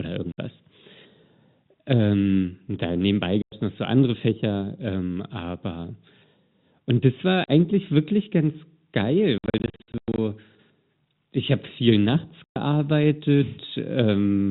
oder irgendwas. Ähm, da nebenbei es noch so andere Fächer, ähm, aber und das war eigentlich wirklich ganz geil, weil das so, ich habe viel nachts gearbeitet ähm,